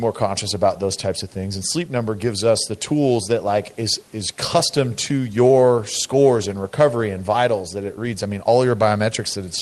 more conscious about those types of things. And sleep number gives us the tools that like is is custom to your scores and recovery and vitals that it reads. I mean, all your biometrics that it's